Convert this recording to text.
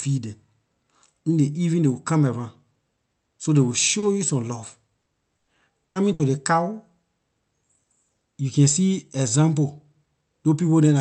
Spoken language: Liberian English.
feed them. In ley evening they will come around, so they will show you some love. Coming to ley cow, you can see example, those people dem dah